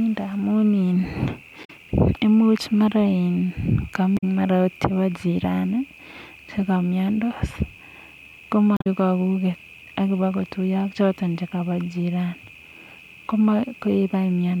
amu mara komi chebo jirani che kamyandos komang anyun kabuget ak ibkotuiyoak choto koba jirani ak koib miondo